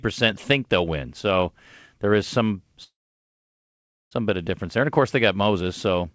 90% think they'll win. So there is some, some bit of difference there. And of course, they got Moses, so